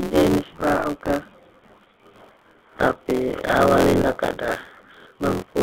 jenis bau'k a tapi au alelak kada mampui